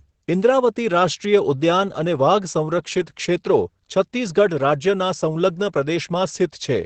ઈન્દ્રાવતી રાષ્ટ્રીય ઉદ્યાન અને વાઘ સંરક્ષિત ક્ષેત્રો છત્તીસગઢ રાજ્યના સંલગ્ન પ્રદેશમાં સ્થિત છે.